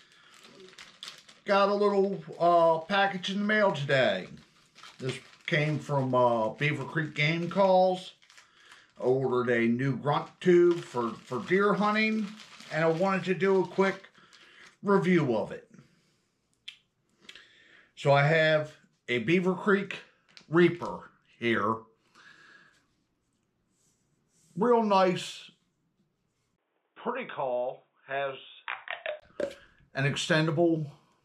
Got a little uh, package in the mail today. This came from uh, Beaver Creek Game Calls. I ordered a new grunt tube for, for deer hunting, and I wanted to do a quick review of it. So I have a Beaver Creek Reaper here. Real nice Pretty call has an extendable